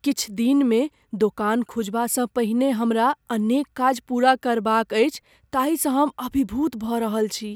किछु दिनमे दोकान खुजबासँ पहिने हमरा अनेक काज पूरा करबाक अछि ताहिसँ हम अभिभूत भऽ रहल छी।